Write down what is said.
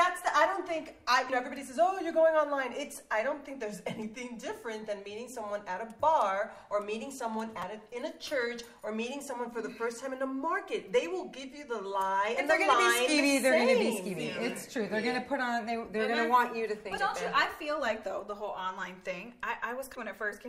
that's the. I don't think I. know, everybody says, "Oh, you're going online." It's. I don't think there's anything different than meeting someone at a bar or meeting someone at a, in a church or meeting someone for the first time in a market. They will give you the lie, and, and they're the going to be skeevy. The they're going to be skeevy. Yeah. It's true. They're yeah. going to put on. They, they're going to want you to think. But don't you? I feel like though the whole online thing. I, I was kind when it first came